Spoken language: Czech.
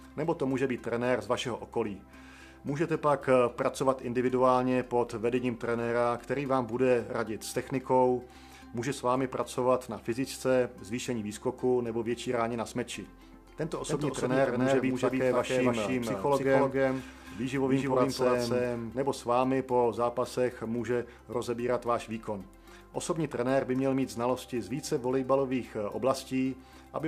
nebo to může být trenér z vašeho okolí. Můžete pak eh, pracovat individuálně pod vedením trenéra, který vám bude radit s technikou, může s vámi pracovat na fyzičce, zvýšení výskoku nebo větší ráně na smeči. Tento osobní trenér může být také vaším eh, psychologem, výživovým poradcem nebo s vámi po zápasech může rozebírat váš výkon. Osobní trenér by měl mít znalosti z více volejbalových eh, oblastí, aby